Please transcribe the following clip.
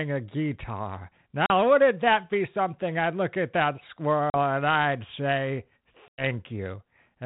a guitar. Now, wouldn't that be something? I'd look at that squirrel and I'd say, Thank you.